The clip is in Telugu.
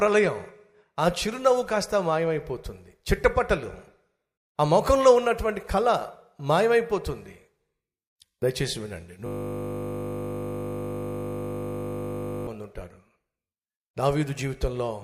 మహాప్రలయం ఆ చిరునవ్వు కాస్త మాయమైపోతుంది చిట్టపట్టలు ఆ ముఖంలో ఉన్నటువంటి కళ మాయమైపోతుంది దయచేసి వినండి నువ్వు చాలామంది ఉంటారు దావీదు జీవితంలో